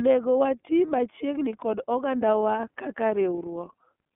onego wati machiegni kod oganda wa kaka riwruok